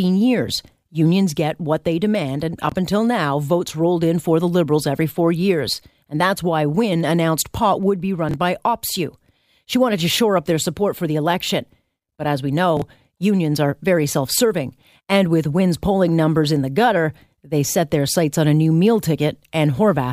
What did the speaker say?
years. Unions get what they demand, and up until now, votes rolled in for the Liberals every four years. And that's why Wynne announced POT would be run by OPSEU. She wanted to shore up their support for the election. But as we know, unions are very self serving. And with Wynne's polling numbers in the gutter, they set their sights on a new meal ticket, and Horvath